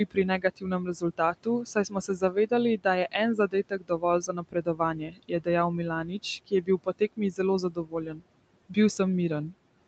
pri negativnem rezultatu, saj smo se zavedali, da je en zadetek dovolj za napredovanje," je dejal Milanič, ki je bil po tekmi zelo zadovoljen: "Bil sem miren.